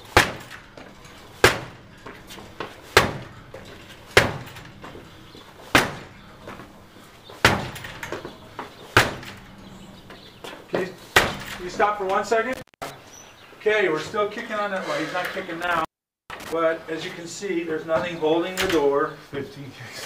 you stop for one second? Okay, we're still kicking on that. Well, he's not kicking but as you can see, there's nothing holding the door. 15 kicks.